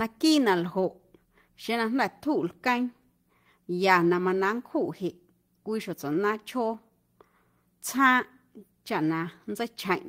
Naquiiꞌ na ljoꞌ xeⁿ na jnda̱ tjuꞌ lqueeⁿ ya na mana nncjuꞌ jeꞌ cwii xjotsuaꞌnaaⁿchjoo tsjaaⁿꞌ chaꞌ na nntseichjeⁿꞌnaꞌ